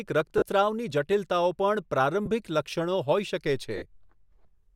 રક્તસ્રાવની જટિલતાઓ પણ પ્રારંભિક લક્ષણો હોઈ શકે છે.